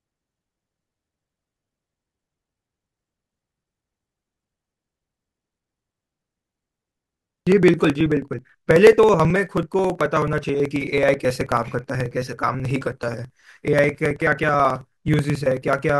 जी बिल्कुल जी बिल्कुल पहले तो हमें खुद को पता होना चाहिए कि एआई कैसे काम करता है कैसे काम नहीं करता है एआई के क्या क्या यूजेस है क्या